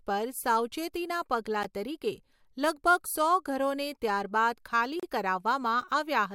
પર સાવચેતીના પગલા તરીકે લગભગ સો ઘરોને ત્યારબાદ ખાલી કરાવવામાં આવ્યાં